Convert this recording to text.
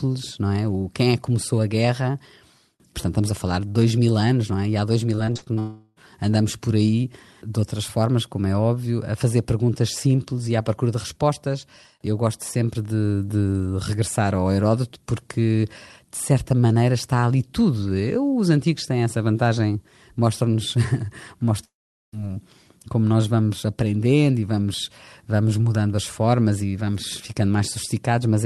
não é? O, quem é que começou a guerra? Portanto, estamos a falar de dois mil anos, não é? E há dois mil anos que andamos por aí, de outras formas, como é óbvio, a fazer perguntas simples e à procura de respostas. Eu gosto sempre de, de regressar ao Heródoto, porque de certa maneira está ali tudo. Eu, os antigos têm essa vantagem, mostram-nos mostram como como nós vamos aprendendo e vamos, vamos mudando as formas e vamos ficando mais sofisticados, mas